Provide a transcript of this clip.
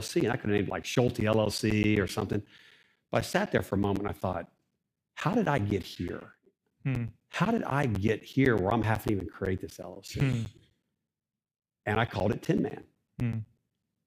LLC. And I could have named like Schulte LLC or something. But I sat there for a moment and I thought, how did I get here? Hmm. How did I get here where I'm having to even create this LLC? Hmm. And I called it Tin Man. Hmm.